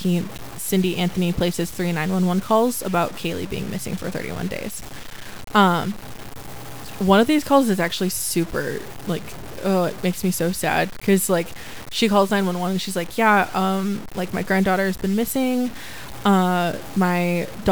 15th, Cindy Anthony places three nine one one calls about Kaylee being missing for 31 days. Um, one of these calls is actually super like oh it makes me so sad because like she calls 911 and she's like yeah um like my granddaughter has been missing uh my